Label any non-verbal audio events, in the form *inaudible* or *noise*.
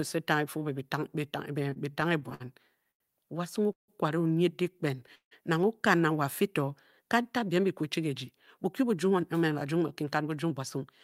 oso, e- tanghe e- fu be byi *unintelligible* tanghe buan, wasung o-kware o- nyia dijikpen nang o-ka, nang, wo a-fü to, kantig biem bi kwu chi ke eji, bukyu bu- jyung bu- jyung ba kinkan bu jyung buasung,